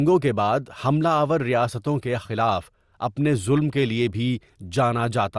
جنگوں کے بعد حملہ آور ریاستوں کے خلاف اپنے ظلم کے لیے بھی جانا جاتا